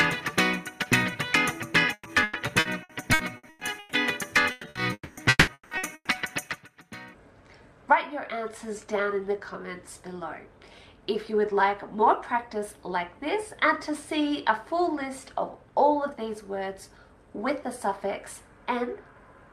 answers down in the comments below. If you would like more practice like this and to see a full list of all of these words with the suffix en,